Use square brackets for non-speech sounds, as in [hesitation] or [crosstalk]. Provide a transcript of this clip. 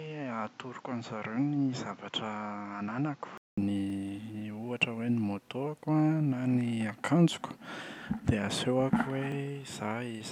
[hesitation] atoroko an’izareo ny zavatra ananako, ny [hesitation] ohatra hoe ny moto-ko na ny akanjoko dia asehoko hoe izaho-